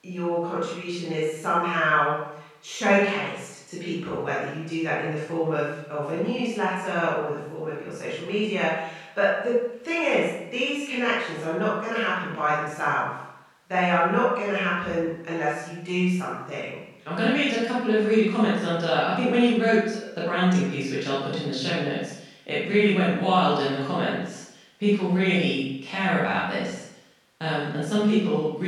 your contribution is somehow showcased to people whether you do that in the form of of a newsletter or the form of your social media but the thing is these connections are not going to happen by themselves they are not going to happen unless you do something I'm going to read a couple of reader comments under. I think when you wrote the branding piece, which I'll put in the show notes, it really went wild in the comments. People really care about this. Um, and some people